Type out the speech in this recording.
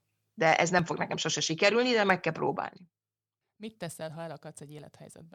De ez nem fog nekem sose sikerülni, de meg kell próbálni. Mit teszel, ha elakadsz egy élethelyzetben?